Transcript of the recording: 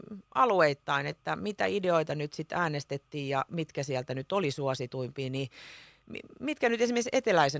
alueittain, että mitä ideoita nyt sitten äänestettiin ja mitkä sieltä nyt oli suosituimpia, niin mitkä nyt esimerkiksi eteläisen